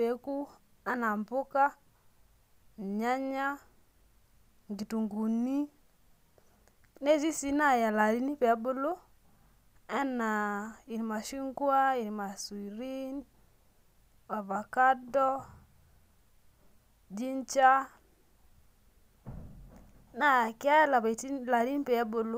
peuni anaa mpuka nyanya nkitunguni netii si naya ilarin pebulu ana irmashungwa, irmaisurin ,ovacado, ginger na keya larin pebuku